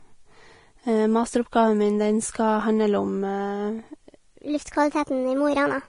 Masteroppgaven min, den skal handle om luftkvaliteten i Mo i Rana.